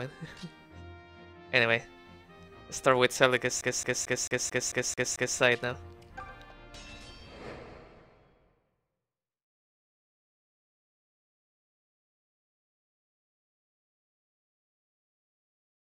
anyway, start with Celica's side now.